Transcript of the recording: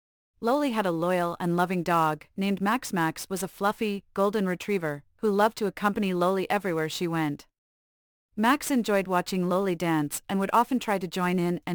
Loly had a loyal and loving dog named Max Max was a fluffy golden retriever who loved to accompany Loly everywhere she went. Max enjoyed watching Loly dance and would often try to join in and